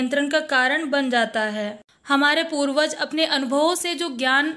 नियंत्रण का कारण बन जाता है हमारे पूर्वज अपने अनुभवों से जो ज्ञान